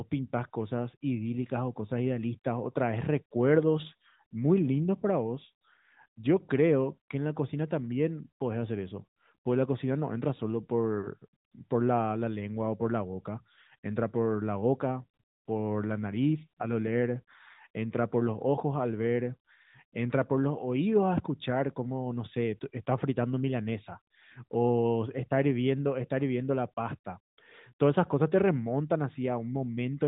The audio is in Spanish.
pintás cosas idílicas o cosas idealistas o traes recuerdos muy lindos para vos, yo creo que en la cocina también podés hacer eso, Pues la cocina no entra solo por, por la, la lengua o por la boca, entra por la boca, por la nariz al oler, entra por los ojos al ver, entra por los oídos a escuchar cómo no sé, tú- está fritando milanesa o está hirviendo, está hirviendo la pasta todas esas cosas te remontan así a un momento